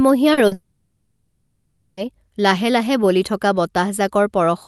আহাৰমহীয়া লাহে লাহে বলি থকা বতাহজাকৰ পৰশত